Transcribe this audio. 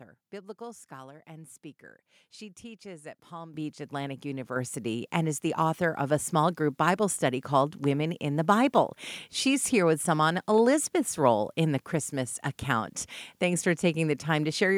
biblical scholar, and speaker. She teaches at Palm Beach Atlantic University and is the author of a small group Bible study called Women in the Bible. She's here with some on Elizabeth's role in the Christmas account. Thanks for taking the time to share your